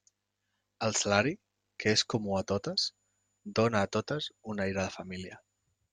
El salari, que és comú a totes, dóna a totes un aire de família.